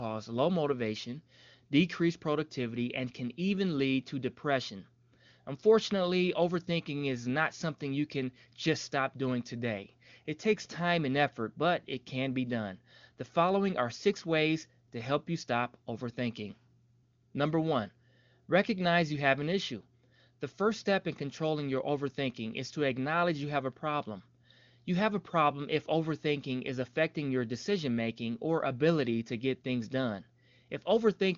cause low motivation, decreased productivity, and can even lead to depression. Unfortunately, overthinking is not something you can just stop doing today. It takes time and effort, but it can be done. The following are six ways to help you stop overthinking. Number one, recognize you have an issue. The first step in controlling your overthinking is to acknowledge you have a problem. You have a problem if overthinking is affecting your decision making or ability to get things done. If overthinking